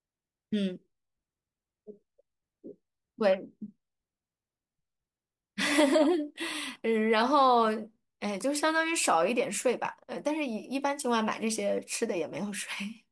嗯，对，嗯，然后哎就相当于少一点税吧，呃，但是一一般情况买这些吃的也没有税，